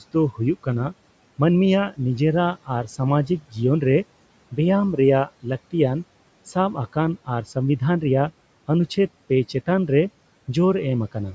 ᱫᱚ ᱦᱩᱭᱩᱜ ᱠᱟᱱᱟ ᱢᱟᱹᱱᱢᱤᱭᱟᱜ ᱱᱤᱡᱮᱨᱟᱜ ᱟᱨ ᱥᱟᱢᱟᱡᱤᱠ ᱡᱤᱭᱚᱱ ᱨᱮ ᱵᱮᱭᱟᱢ ᱨᱮᱭᱟᱜ ᱞᱟᱹᱠᱛᱤᱭᱟᱱ ᱥᱟᱵᱽ ᱟᱠᱟᱱᱟ ᱟᱨ ᱥᱚᱝᱵᱤᱫᱷᱟᱱ ᱨᱮᱭᱟᱜ ᱚᱱᱩᱪᱷᱮᱫ III ᱪᱮᱛᱟᱱ ᱨᱮ ᱡᱳᱨ ᱮᱢ ᱟᱠᱟᱱᱟ ᱾